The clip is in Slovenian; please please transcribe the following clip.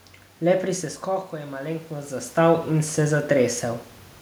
Le pri seskoku je malenkost zastal in se zatresel.